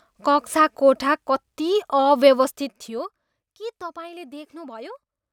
कक्षाकोठा कति अव्यवस्थित थियो के तपाईँले देख्नुभयो?